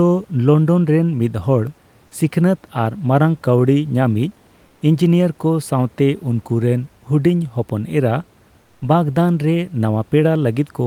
ᱫᱚ ᱞᱚᱱᱰᱚᱱ ᱨᱮᱱ ᱢᱤᱫᱦᱚᱲ ᱥᱤᱠᱷᱱᱟᱹᱛ ᱟᱨ ᱢᱟᱨᱟᱝ ᱠᱟᱹᱣᱰᱤ ᱧᱟᱢᱤᱡ ᱤᱱᱡᱤᱱᱤᱭᱟᱨ ᱠᱚ ᱥᱟᱣᱛᱮ ᱩᱱᱠᱩ ᱨᱮᱱ ᱦᱩᱰᱤᱧ ᱦᱚᱯᱚᱱ ᱮᱨᱟ ᱵᱟᱜᱫᱟᱱ ᱨᱮ ᱱᱟᱣᱟ ᱯᱮᱲᱟᱜ ᱞᱟᱹᱜᱤᱫ ᱠᱚ